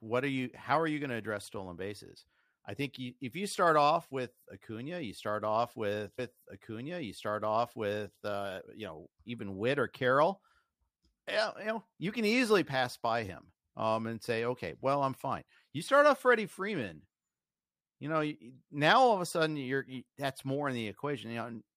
what are you? How are you going to address stolen bases? I think you, if you start off with Acuna, you start off with uh, you know even Witt or Carroll, you know you can easily pass by him um, and say, okay, well I'm fine. You start off Freddie Freeman, you know now all of a sudden you're you, that's more in the equation. You know,